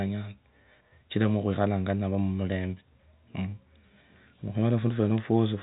ninavo mumulemba